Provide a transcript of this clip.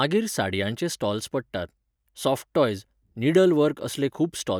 मागीर साडयांचें स्टॉल्स पडटात, सॉफ्ट टॉय्ज, निडल वर्क असले खूब स्टॉल्स